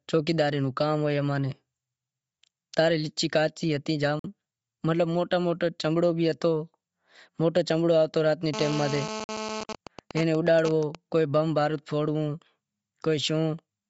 چوکیدار روں کام ہوئے میں نے تارے جائوں مطلب موٹو موٹو چمڑو بھی ہتو رات رے ٹیم تے ائیے ناں اڈاڑو کوئی شوں،